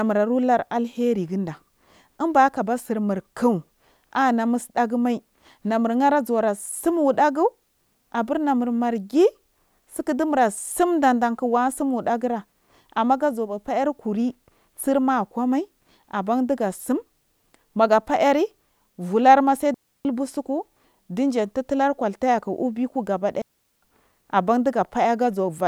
namur ahir alhavi gunda inbahakabatsi nur kak ana musuɗagu mai a namur margi tsak dumur tsun dandank darkih walatun waɗagura amma gazuwa faiya ukuri tsirma kwamai abediya tsun maga ayan fular misai diba tsuku dinja ti ear ku tagaki ki ubukuw gabaday. aban diga faiya gazuwa